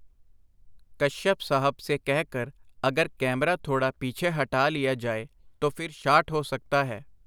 ਕਸ਼ਯਪ ਸਾਹਬ ਸੇ ਕਹਿ ਕਰ ਅਗਰ ਕੈਮਰਾ ਥੋੜਾ ਪੀਛੇ ਹਟਾ ਲੀਆ ਜਾਏ, ਤੋ ਫਿਰ ਸ਼ਾਟ ਹੋ ਸਕਤਾ ਹੈ.